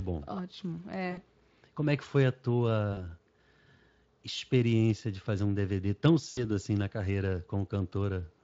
bom. Ótimo, é. Como é que foi a tua experiência de fazer um DVD tão cedo assim na carreira como cantora